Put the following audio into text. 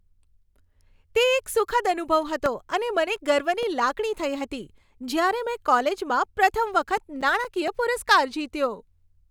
તે એક સુખદ અનુભવ હતો અને મને ગર્વની લાગણી થઈ હતી જ્યારે મેં કોલેજમાં પ્રથમ વખત નાણાકીય પુરસ્કાર જીત્યો.